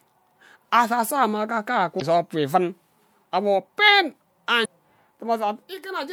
akaka yo mma asaso ayo aku isub wo ivun awo pen anye ike